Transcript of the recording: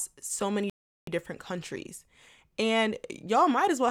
so many different countries and y'all might as well